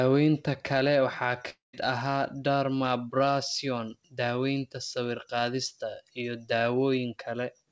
Daawaynta kale waxaa ka ahaa dermabrasion, daawaynta sawir-qaadista, iyo dawooyin kale.